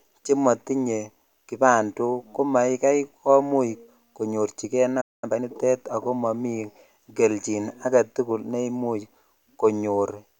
chemotinye kioandok ko makai komuch konyorchikei nambainitet ako momi jelchin agetul ne imuch konyor